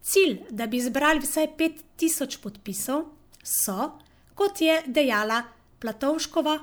Cilj, da bi zbrali vsaj pet tisoč podpisov, so, kot je dejala Platovškova,